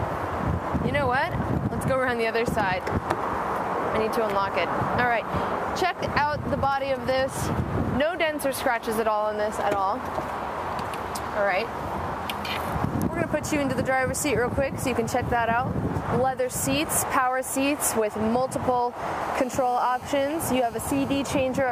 around the other side. I need to unlock it. All right, check out the body of this. No dents or scratches at all on this at all. All right. We're gonna put you into the driver's seat real quick so you can check that out. Leather seats, power seats with multiple control options. You have a CD changer